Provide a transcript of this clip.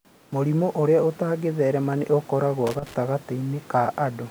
Mũrimũ ũrĩa ũtangĩtherema nĩ ũkoragwo gatagatĩ-inĩ ka andũ.